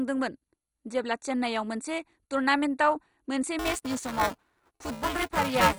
जोंदोंमोन जेब्ला चेन्नाईआव मोनसे टूर्नामेन्टाव मोनसे मेचनि समाव फुटबल रेफारिया